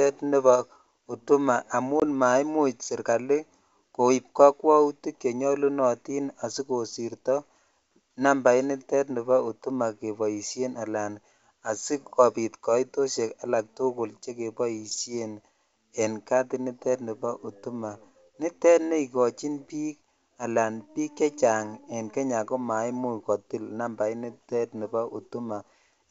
nebo huduma amun maimuch sirkali koib kakwautik chenyolunotin asikosirto nambat ab huduma keboisien alan sikobit kaitoshek tugul chekeboshenen katinitet ni bo huduma nitet ne ikochin bik alan bik chechang en Kenya ko maimuch kotil nambait nitet bo huduma